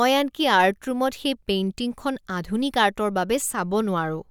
মই আনকি আৰ্ট ৰুমত সেই পেইন্টিংখন আধুনিক আৰ্টৰ বাবে চাব নোৱাৰোঁ।